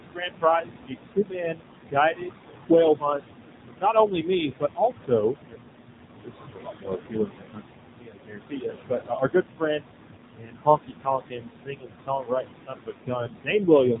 grand prize a two man guided quail hunt with not only me, but also, and this is a lot more appealing than hunting with me, I guarantee you, but uh, our good friend and honky tonkin' singing, songwriting son of a gun, Zane Williams,